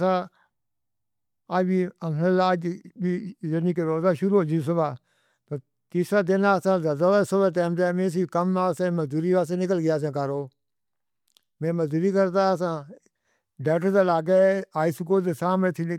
سہ اج وی انجلی داس دے روزگار شروع ہو جس بار تیسرا دن سال دسہرے صبح ٹائم تے کم مزدوری والے نکل گیا سی۔ کاروبار وچ مزدوری کردا ہے۔ ڈاکٹر لگے آئی شکایت سامنے